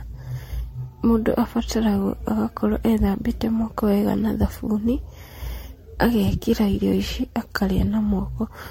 mũndũ abataraga o agakorwo ethambĩte moko wega na thabuni, agekĩra irio ici akarĩa na moko.